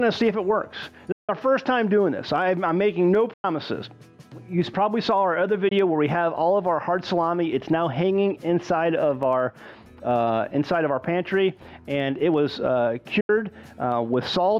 going to see if it works. This our first time doing this. I'm, I'm making no promises you probably saw our other video where we have all of our hard salami. It's now hanging inside of our uh, inside of our pantry, and it was uh, cured uh, with salt.